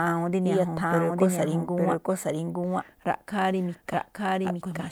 iya thawuun rí di ni ñajuun, pero kósa̱ rí ngúwán, ra̱ꞌkháa rí mika,